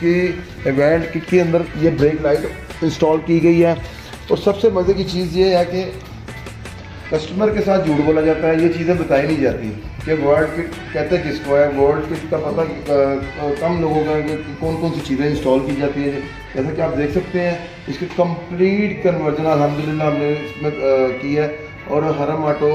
इसकी world kit के अंदर ये ब्रेक लाइट इंस्टॉल की गई है और सबसे मज़े की चीज़ ये है कि कस्टमर के साथ झूठ बोला जाता है ये चीज़ें बताई नहीं जाती कि वर्ड किट कहते हैं किसको है वर्ड किट का पता कम लोगों का कौन कौन सी चीज़ें इंस्टॉल की जाती है जैसा कि आप देख सकते हैं इसकी कंप्लीट कन्वर्जन अलहमदिल्ला हमने इसमें की है और हरम आटो